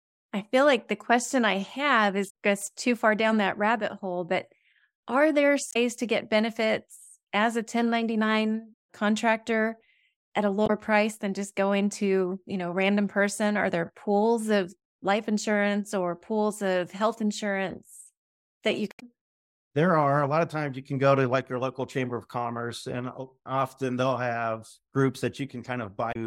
I feel like the question I have is us too far down that rabbit hole, but are there some ways to get benefits as a 1099 contractor at a lower price than just going to, you know, random person? Are there pools of life insurance or pools of health insurance that you there are a lot of times you can go to like your local chamber of commerce and often they'll have groups that you can kind of buy